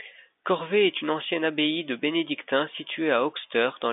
Corvey est une ancienne abbaye de bénédictins située à Höxter, dans